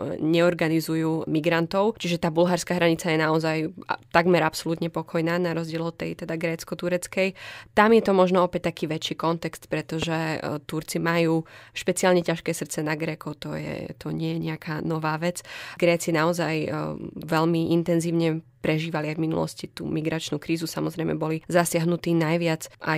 neorganizujú migrantov. Čiže tá bulharská hranica je naozaj takmer absolútne pokojná, na rozdiel od tej teda grécko-tureckej. Tam je to možno opäť taký väčší kontext, pretože e, Turci majú špeciálne ťažké srdce na Gréko, to, je, to nie je nejaká nová vec. Gréci naozaj e, veľmi intenzívne prežívali aj v minulosti tú migračnú krízu, samozrejme boli zasiahnutí najviac aj